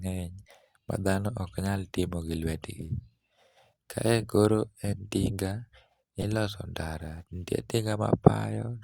mangény ma dhano ok nyalo timo gi lwetgi. Kae koro en tinga miloso ndara. Nitie tinga ma payo,